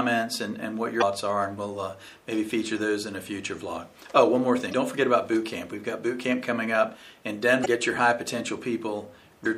comments and, and what your thoughts are, and we'll uh, maybe feature those in a future vlog. Oh, one more thing. Don't forget about boot camp. We've got boot camp coming up in Denver get your high potential people registered